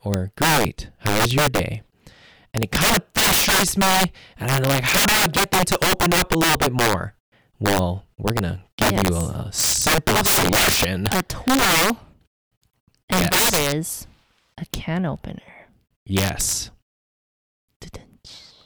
or great. How was your day? And it kind of frustrates me and I'm like how do I get them to open up a little bit more? Well, we're going to give yes. you a, a simple solution. A tool and yes. that is a can opener. Yes.